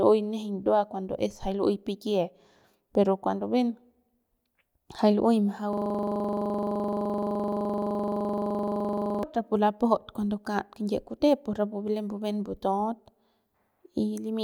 lu'uey nejeiñ lu'ey ndua cuando es jay lu'uey pikie pero cuando bien jay lu'uey majau rapu lapajaut cuando ka'at kinyie kute pus rapu lembu bien buton't y limy